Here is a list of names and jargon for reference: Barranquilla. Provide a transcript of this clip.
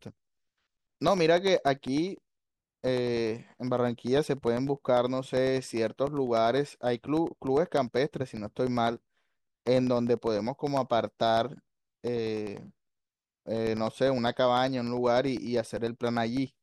No, mira que aquí eh, en Barranquilla se pueden buscar, no sé, ciertos lugares. Hay clu- clubes campestres, si no estoy mal, en donde podemos como apartar, eh, eh, no sé, una cabaña, un lugar y, y hacer el plan allí.